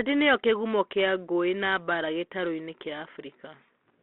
ateti nĩo kĩgumo kĩa ngũĩ na mbara gĩtarũinĩ kĩa Africa